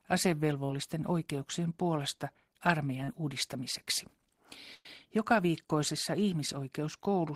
asevelvollisten oikeuksien puolesta armeijan uudistamiseksi. Joka viikkoisessa ihmisoikeuskoulussa